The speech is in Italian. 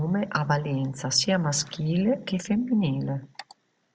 ha valenza sia maschile che femminile.